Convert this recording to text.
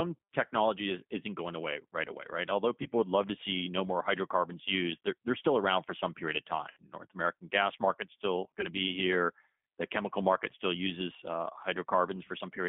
some technology is, not going away right away, right? Although people would love to see no more hydrocarbons used, they're, they're still around for some period of time. North American gas market's still going to be here. The chemical market still uses uh, hydrocarbons for some period